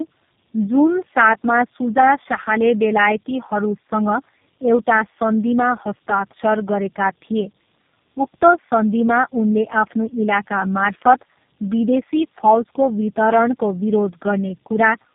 जुन सातमा सुजा शाहले बेलायतीहरूसँग एउटा सन्धिमा हस्ताक्षर गरेका थिए। उक्त सन्धिमा उनले आफ्नो इलाकामार्फत विदेशी फौजको वितरणको विरोध गर्ने कुरा